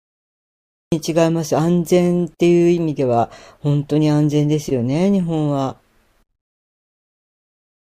に違います。安全っていう意味では、本当に安全ですよね、日本は。